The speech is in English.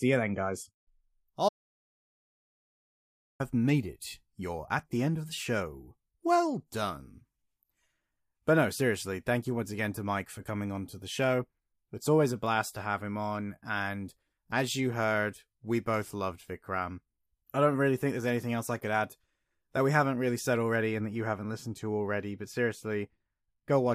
you then, guys. All have made it. You're at the end of the show. Well done. But no, seriously, thank you once again to Mike for coming on to the show. It's always a blast to have him on, and as you heard, we both loved Vikram. I don't really think there's anything else I could add that we haven't really said already and that you haven't listened to already, but seriously, go watch